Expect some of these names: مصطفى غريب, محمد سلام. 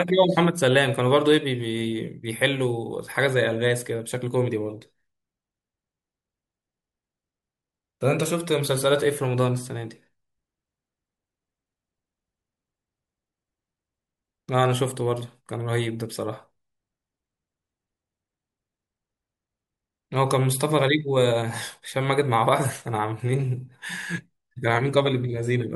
فيه هو محمد سلام كانوا برضه ايه بي... بي... بيحلوا حاجه زي الغاز كده بشكل كوميدي برضه طب انت شفت مسلسلات ايه في رمضان السنه دي اه انا شفته برضه كان رهيب ده بصراحه هو كان مصطفى غريب وهشام ماجد مع بعض كانوا عاملين كانوا عاملين قبل ابن لذينه